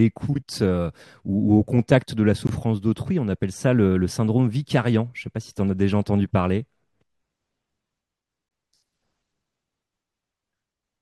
l'écoute euh, ou, ou au contact de la souffrance d'autrui. On appelle ça le, le syndrome vicariant. Je ne sais pas si tu en as déjà entendu parler.